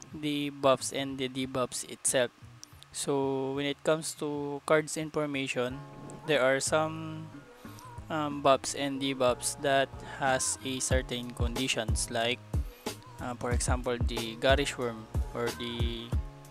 the buffs and the debuffs itself. So when it comes to cards information, there are some um, buffs and debuffs that has a certain conditions like uh, for example the garish worm or the